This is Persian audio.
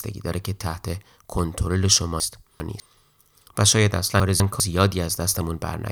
داره که تحت کنترل شما نیست و شاید اصلا کار زیادی از دستمون بر